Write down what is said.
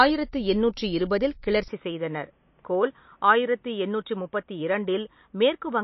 ஆயிரத்தி எண்ணூற்றி இருபதில் கிளர்ச்சி செய்தனர், கோல் ஆயிரத்தி எண்ணூற்றி முப்பத்தி இரண்டில் மேற்கு